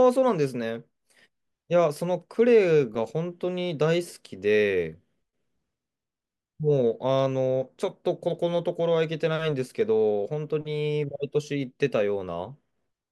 あ、そうなんですね。いや、その呉が本当に大好きで、もう、あの、ちょっとここのところは行けてないんですけど、本当に毎年行ってたような